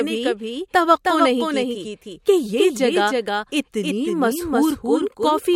نے کبھی توقع نہیں کی تھی کہ یہ جگہ اتنی مسحور کن